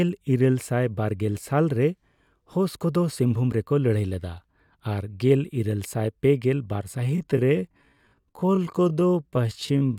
ᱜᱮᱞᱤᱨᱟᱹᱞᱥᱟᱭ ᱵᱟᱨᱜᱮᱞ ᱥᱟᱞ ᱨᱮ ᱦᱳᱥ ᱠᱚᱫᱚ ᱥᱤᱝ ᱵᱷᱩᱢ ᱨᱮᱠᱚ ᱞᱟᱹᱲᱦᱟᱹᱭ ᱞᱮᱫᱟ, ᱟᱨ ᱜᱮᱞᱤᱨᱟᱹᱞᱥᱟᱭ ᱯᱮᱜᱮᱞ ᱵᱟᱨ ᱥᱟᱹᱦᱤᱛ ᱨᱮ ᱠᱳᱞ ᱠᱚᱫᱚ ᱯᱩᱪᱷᱤᱢ